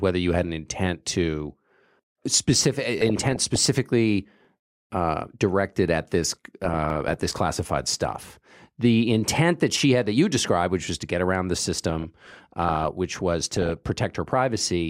whether you had an intent to specific intent specifically uh, directed at this uh, at this classified stuff. The intent that she had that you described, which was to get around the system, uh, which was to protect her privacy,